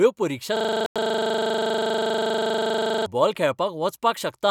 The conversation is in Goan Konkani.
परिक्षा फुटबॉल खेळपाक वचपाक शकता